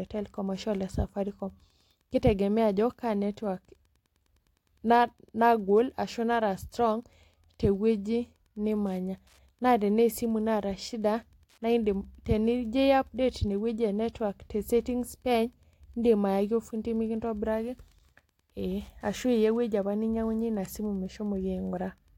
telecom ashu ole safaricom. Kitegemea ajo kaa network nagol ashu nara strong tewoji nimanya. naa tenaa kesimu naata shida, naa iindim tenijo ai update ine woji e network tewoji e settings pee eeny niidim aaki ofundii mikintobiraki ashu iya ewoji apa ninyiangunyie Ina simu meshomoi ainguraa.